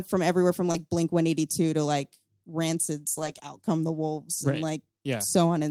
from everywhere from like Blink One Eighty Two to like Rancid's like Out Come the Wolves right. and like yeah. so on and